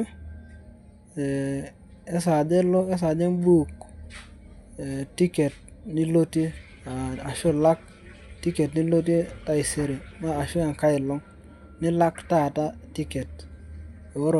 ee kesaaja elo, kesaaja imbuuk ee ticket nilotie arashu ilak ticket nilotie taisere arashu enkailong, nilak taata tiket